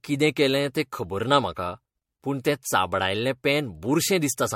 कितें केलें तें खबर ना म्हाका पूण तें चाबडायल्लें पेन बुरशें दिसता